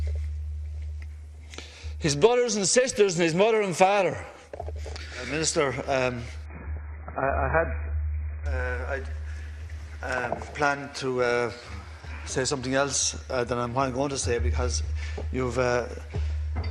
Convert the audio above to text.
His brothers and sisters and his mother and father. Uh, Minister, um, I, I, had uh, I um, planned to uh, say something else uh, than I'm going to say because you've uh,